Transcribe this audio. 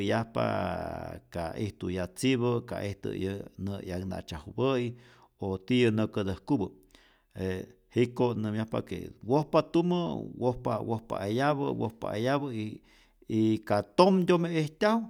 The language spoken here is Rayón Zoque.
kyenpäyajpa ka ijtu 'yatzipä, ka ijtu iyä' nä 'yaknatzyajupä'i, o tiyä nä kätäjkupä e jiko' nämyajpa que wojpa tumä, wojpa wojpa eyapä' wojpa eyapä y y ka tomtyome ijtyaju